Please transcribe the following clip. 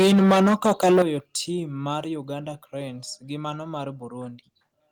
gin mago kaka loyo tim mar uganda cranes gi mano mar Burundi.